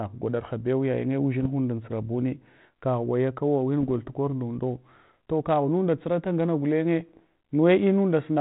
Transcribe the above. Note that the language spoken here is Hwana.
gwaɗarhabew, yayinye udʒinhunda an tsara buni, kagh wayakawo win gol tukor ndundo, to kaghununda tsurata ngana gulenye nuwe inunda